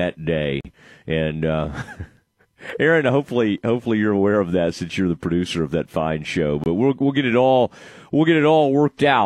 that day, and uh, Aaron, hopefully, hopefully you're aware of that since you're the producer of that fine show. But we'll we'll get it all we'll get it all worked out.